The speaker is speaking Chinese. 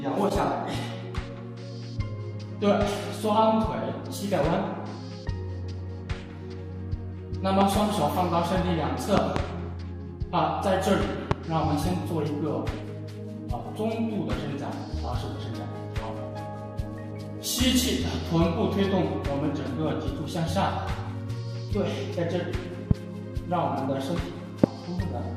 仰卧下来，对，双腿膝盖弯。那么双手放到身体两侧，好，在这里，让我们先做一个啊中度的伸展，保持伸展，好，吸气，臀部推动我们整个脊柱向上，对，在这里，让我们的身体啊充分的